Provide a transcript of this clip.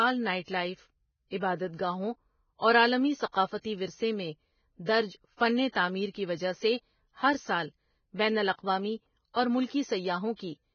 night life, عبادت گاہوں اور عالمی ثقافتی ورثے میں درج فن تعمیر کی وجہ سے ہر سال بین الاقوامی اور ملکی سیاحوں کی